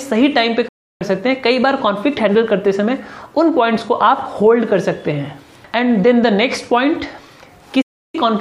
सही टाइम पे सकते हैं कई बार कॉन्फ्लिक्ट हैंडल करते समय उन पॉइंट्स को आप होल्ड कर सकते हैं and then the next point किसी कॉन्फ्लिक्ट